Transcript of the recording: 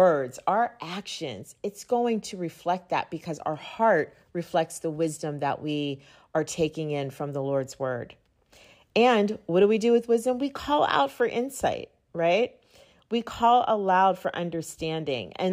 words, our actions, it's going to reflect that because our heart reflects the wisdom that we are taking in from the Lord's word. And what do we do with wisdom? We call out for insight, right? we call aloud for understanding. And